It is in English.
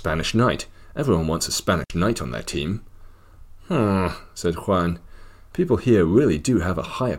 Spanish knight. Everyone wants a Spanish knight on their team. Hmm, said Juan. People here really do have a high